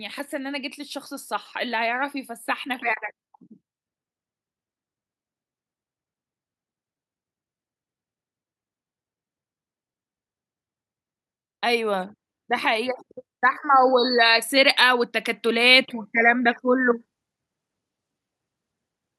حاسه ان انا جيت للشخص الصح اللي هيعرف يفسحنا فعلا ايوه ده حقيقه الزحمه والسرقه والتكتلات والكلام ده كله